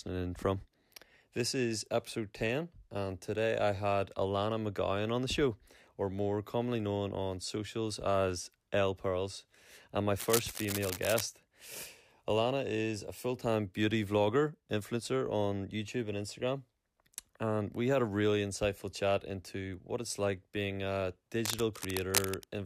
listening in from. This is episode 10, and today I had Elanna McGowan on the show, or more commonly known on socials as Elle Pearls, and my first female guest. Elanna is a full time beauty vlogger, influencer on YouTube and Instagram and um, we had a really insightful chat into what it's like being a digital creator